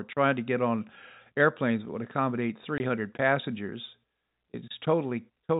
trying to get on airplanes that would accommodate 300 passengers. It's totally, total